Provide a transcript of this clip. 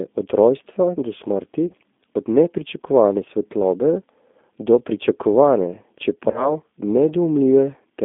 od rojstva do smrti, od nepričakovane svetlobe do pričakovane, čeprav nedoumljive